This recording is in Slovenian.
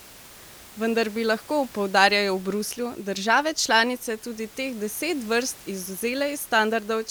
Vendar bi lahko, poudarjajo v Bruslju, države članice tudi teh deset vrst izvzele iz standardov,